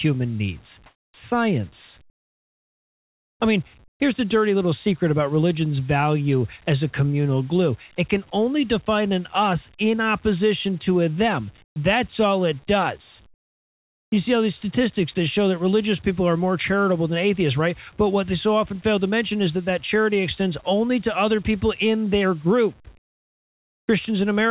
human needs science. I mean, here's the dirty little secret about religion's value as a communal glue it can only define an us in opposition to a them. That's all it does. You see all these statistics that show that religious people are more charitable than atheists, right? But what they so often fail to mention is that that charity extends only to other people in their group. Christians in America